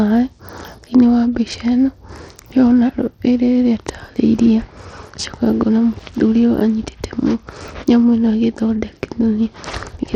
maaĩ. Thĩinĩ wa mbica ĩno, ndĩrona rĩrĩa tarĩ iria, ngacoka ngona mũthuri ũyũ anyitĩte nyamũ ĩno agĩthondekania, nĩgetha